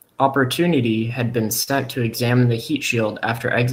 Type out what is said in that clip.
"Opportunity" had been sent to examine the heat shield after